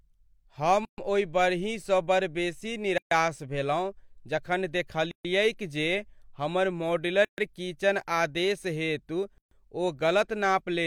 हम ओहि बढ़हीसँ बड़ बेसी निराश भेलहुँ जखन देखलियैक जे हमर मॉड्यूलर किचन आदेश हेतु ओ गलत नाप